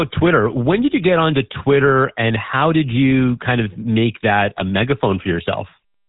about Twitter. When did you get onto Twitter and how did you kind of make that a megaphone for yourself?